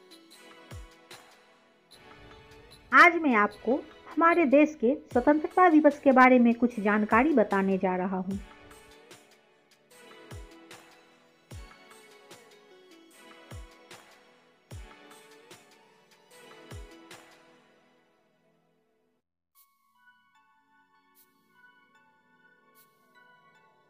आज मैं आपको हमारे देश के स्वतंत्रता दिवस के बारे में कुछ जानकारी बताने जा रहा हूँ